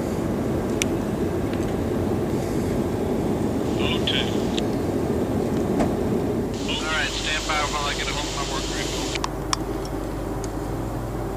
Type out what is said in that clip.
right, stand by while I get home.